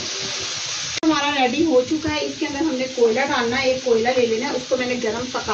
हमारा रेडी हो चुका है इसके अंदर हमने कोयला डालना है एक कोयला ले लेना है उसको मैंने गर्म पका